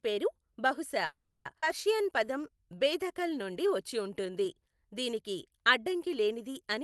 పేరు బహుశా పర్షియన్ పదం బేదఖల్ నుండి వచ్చి ఉంటుంది, దీనికి అడ్డంకి లేనిది అని